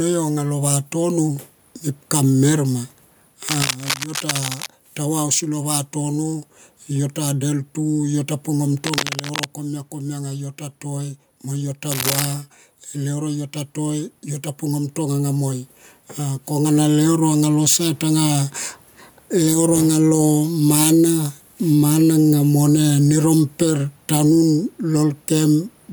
yo anga lo vatono mepka mer ma yo ta va ausi lo vatono yo ta deltu yo ta pon e ngomtong le leuro komia anga yo ta toi mo yo ta gua eleuro yo ta po ngoom tong anga moi. Eleuro anga lo sait anga lo mana, mana nga mo ro mper tanun lol kem